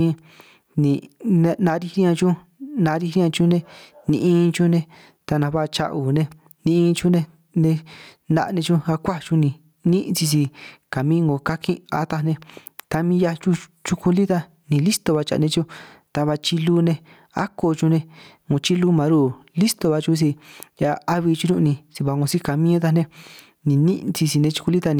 ni narij riñan xuj narij riñan xuj nej, ni'in xuj nej ta nanj ba cha'u nej ni'in xuj nej nej 'na' nej xuj akuaj xuj ni niín' sisi kamin 'ngo kakin ataj nej, ta min 'hiaj chuku lí ta ni listo ba cha nej chuj ta ba chilu nej ako xuj nej 'ngo xilu maru, listo ba xuj si hia abi xuj riñun' ni si ba 'ngo si kabin ataj nej, ni niín' sisi nej chuku lí ta ni